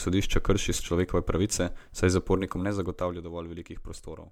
sodišča krši človekove pravice, saj zapornikom ne zagotavlja dovolj velikih prostorov.